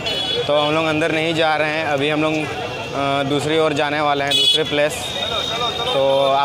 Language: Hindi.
तो हम लोग अंदर नहीं जा रहे हैं अभी हम लोग दूसरी ओर जाने वाले हैं दूसरे प्लेस तो आप